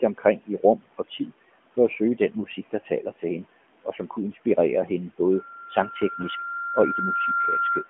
omkring i rum og tid for at søge den musik, der taler til hende, og som kunne inspirere hende både sangteknisk og i det musikalske